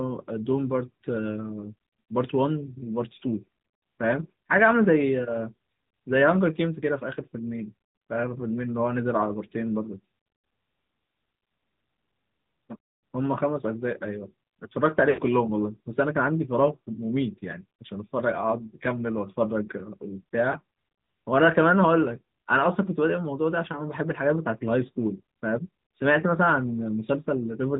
داون دوم بارت بارت 1 وبارت 2 فاهم حاجة عاملة زي زي هانجر جيمز كده في آخر فيلمين في آخر فيلمين اللي هو نزل على بارتين برضه هم خمس أجزاء أيوه اتفرجت عليهم كلهم والله بس أنا كان عندي فراغ مميت يعني عشان أتفرج أقعد أكمل وأتفرج وبتاع وانا كمان هقول لك انا اصلا كنت بادئ الموضوع ده عشان انا بحب الحاجات بتاعت الهاي سكول فاهم سمعت مثلا عن مسلسل ريفر